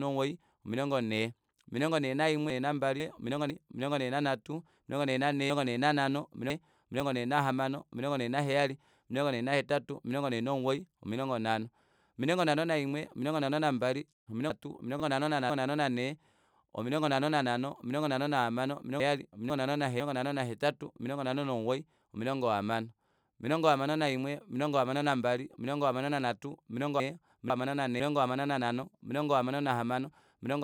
nomugoyi omilongo nhee omilongo nhee naimwe omilongo nhee nambali omilongo nhee nanhatu omilongo nhee nanhee omilongo nhee nanhano omilongo nhee nahamano omilongo nhee naheyali omilongo nhee nahetatu omilongo nhee nomugoyi omilongo nhano omilongo nhano naimwe omilongo nhano nambali omilongo nhano nanhatu omilongo nhano nanhee omilongo nhano nanhano omilongo nhano nahamano omilongo nhano naheyali omilongo nhano nahetatu omilongo nhano nomugoyi omilongo hamano omilongo hamano omilongo hamano naimwe omilongo hamano nambali omilongo hamano nanhatu omilongo hamano nanhee omilongo hamano nanhano omilongo hamano nahamano omilongo